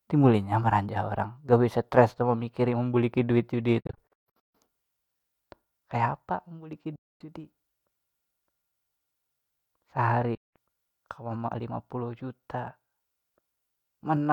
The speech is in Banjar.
timbul inya maranjah orang gawi stres tu memikiri membuliki duit judi tu, kayapa membuliki judi sehari kawa malima puluh juta menang